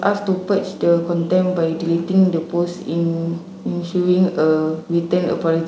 asked to purge the contempt by deleting the post in issuing a written apology